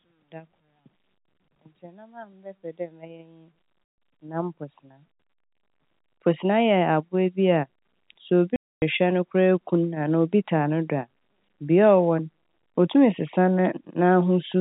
da kor a nkyɛ nam a mebɛpɛ dɛ mɛyɛ nye nam posena. Posena yɛ abowa bi a sɛ obi rehwɛhwɛ koraa no eku no a anaa obi ɔtaa no do a bea ɔwɔ n' otum sesa na - n'ahosu